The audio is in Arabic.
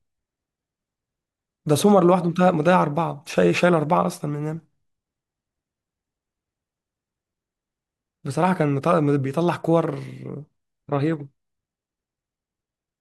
ده سومر لوحده مضيع مضيع اربعه شايل شايل اربعه اصلا مننا بصراحه كان مط- بيطلع كور رهيبه